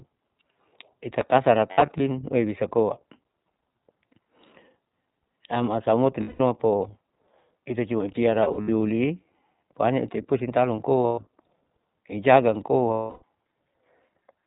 ita kasaratatin eubisa koa amasamutu niarumapo itujua nipiara uliuli po hanya itu pusing talunkoa ijagakoa